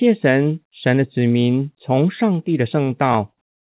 谢神，神的子民从上帝的圣道